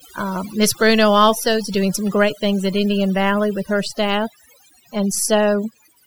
Um, Miss Bruno also is doing some great things at Indian Valley with her staff. And so